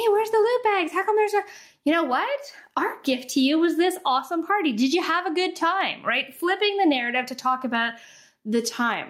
where's the loot bags? How come there's no, you know what? Our gift to you was this awesome party. Did you have a good time? Right? Flipping the narrative to talk about the time.